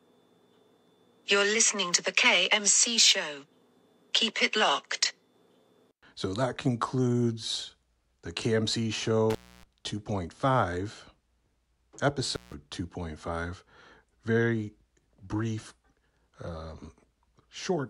You're listening to the KMC show. Keep it locked. So that concludes the KMC show 2.5, episode 2.5. Very brief, um, short